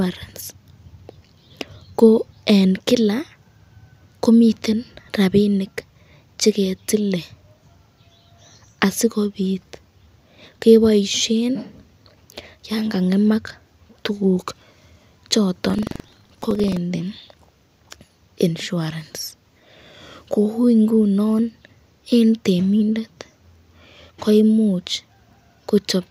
insurance ko en kila komiten rabinik che ketile asikobit keboishen yon ka ng'emak tuguk choton kogende insurance kou ngunon en temindet koimuch kochopchin